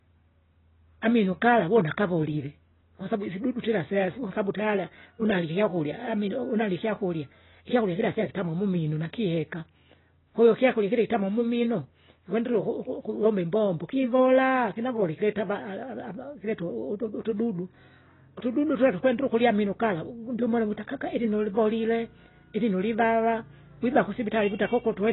amino gala wuna kavolile, kwasabu isidudu tira syasi kwasabu tayari unalike ikyakurya amino unale ikyakurya, ikyakurya kira kia kitamu mumino, nakiheka, kwhiyo ikyakurya kira kitmu mumino. Kikwendelea uku- uku- ukuwomba kivolaa! kinavole kileta ava kileta utu utududu. Utududu tula twekendelea ukurya amino gala, uvundindie umwele uvuti akakaka ilino livolile, ilino livava, wiba kisibitari ukuti akoko twelse